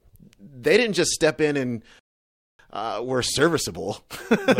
they didn't just step in and uh, were serviceable. No,